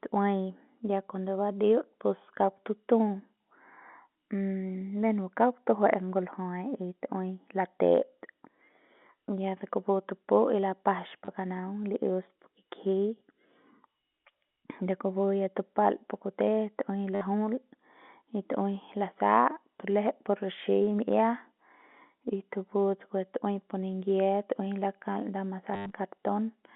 tu'ui ya cuando badiu'ut pus kauk tutu'ut bueno kauk tujue'eng nguljue y tu'uiñ late'et y ya de kupu tupu y lapajax pu kanaung li'ius pu kikjiñ y de kupu ya tupal re kute tu'ui lajul y tu'ui lasa'at tulejep pu rixiñ mi'ia y tuvun tsukue tu'ui pu ningie tu'ui lakal nda masajaiñ cartón